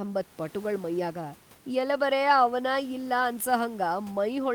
ಪಟುಗಳ್‌ ಮೈಯಾಗ ಯೆಲಬರೇ ಅವನಾ ಇಲ್ಲಾ ಅನ್ಸಹಂಗ